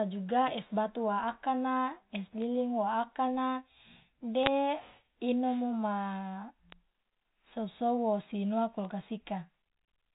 juga es batu waakana es lilin waakana de inomo ma sosou wosi noa kulkas ika.